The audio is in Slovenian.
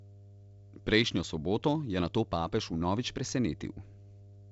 Prejšnjo soboto je nato papež vnovič presenetil.